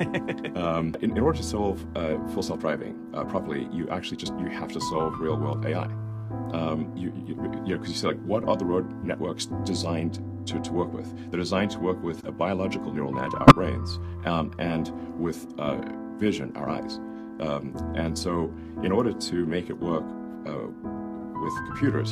um, in, in, order to solve uh, full self-driving uh, properly, you actually just you have to solve real-world AI um, you, you, you know, because you see, like, what are the road networks designed to, to work with? They're designed to work with a biological neural net, our brains, um, and with uh, vision, our eyes. Um, and so, in order to make it work uh, with computers,